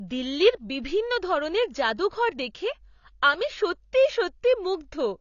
দিল্লির বিভিন্ন ধরনের জাদুঘর দেখে আমি সত্যি সত্যি মুগ্ধ!